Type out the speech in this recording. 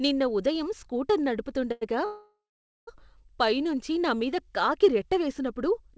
నిన్న ఉదయం స్కూటర్ నడుపుతుండగా పైనుంచి నా మీద కాకిరెట్ట వేసినప్పుడు